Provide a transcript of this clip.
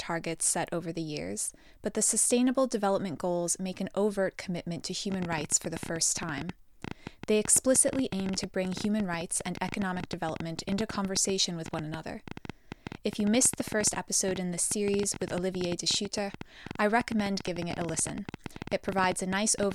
targets set over the years, but the Sustainable Development Goals make an overt commitment to human rights for the first time. They explicitly aim to bring human rights and economic development into conversation with one another. If you missed the first episode in this series with Olivier de I recommend giving it a listen. It provides a nice